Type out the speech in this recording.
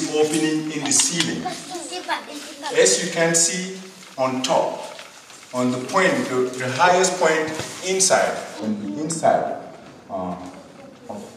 opening in the ceiling. As you can see on top, on the point, the, the highest point inside, on the inside,